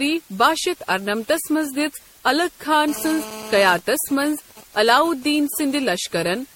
بہہ شتھ ارنمتس منٛز دِژ الغ خان سٕنٛز قیادتس منٛز علاؤالدینٕ سندِ لشکَرن